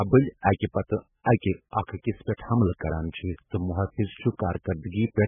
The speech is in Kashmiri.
مُقابٕلۍ اَکہِ پتہٕ اَکہِ اَکھ أکِس پیٹھ حملہٕ کران چھِ، تہٕ مُحٲفِظ چھُ کارکردگی پٮ۪ٹھ